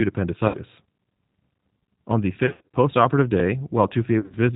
appendicitis. On the fifth postoperative day, while Tuffier was visiting